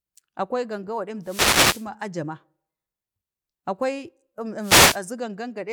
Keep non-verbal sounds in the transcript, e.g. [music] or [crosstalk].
ma ajena, akwa, [hesitation] azu gangau gadi